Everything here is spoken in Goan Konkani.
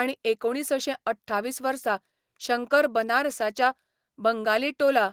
आनी एकुणीसशें अठ्ठावीस वर्सा शंकर बनारसाच्या बंगालीटोला